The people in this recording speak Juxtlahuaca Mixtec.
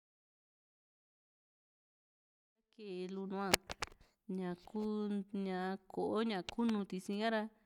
ntíaa li, ntíaa u´va lika ntee ha kura kee lu nua, ña kuu ña ko´o ña kuni tisi ha´ra